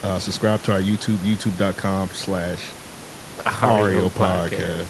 Uh, subscribe to our YouTube, youtube.com slash RAO Podcast,